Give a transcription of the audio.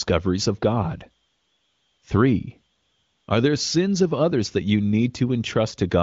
discoveries of God? 3. Are there sins of others that you need to entrust to